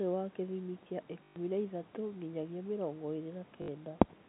wa gĩthimi kĩa ikũmi na ithatũ nginyagia mĩrongo ĩrĩ na Kenda